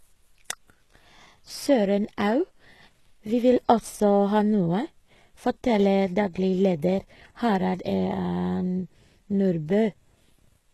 "Søren au - vi vil også ha noe!" forteller daglig leder Harald E. Nordbø.